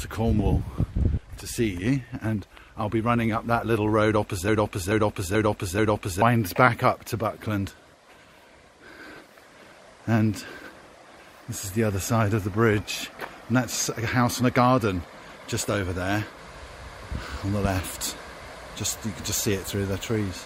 to Cornwall to see you. And I'll be running up that little road opposite. winds back up to Buckland. And this is the other side of the bridge. And that's a house and a garden just over there on the left. Just You can just see it through the trees.